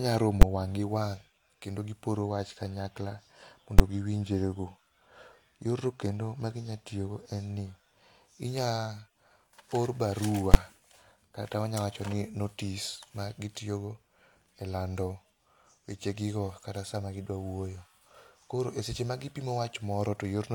romo wang' gi wang' kendo giporo wach kanyakla mondo giwinjre go. Yorno kendo maginya tiyogo en ni ginya or barua kata wanyalo wachoni notice ma gitiyogo elando wechegigo kata sama gidwa wuoyo. Koro e seche ma gipimo wach moro to yorno